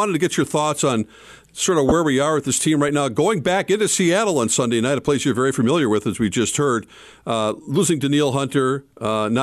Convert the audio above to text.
to get your thoughts on sort of where we are with this team right now. Going back into Seattle on Sunday night, a place you're very familiar with, as we just heard, uh, losing Danielle Hunter, uh, not